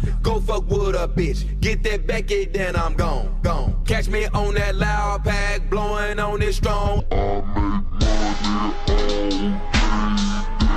it. Go fuck with a bitch, get that Becky, then I'm gone, gone. Catch me on that loud pack, blowing on it strong. I make money all day,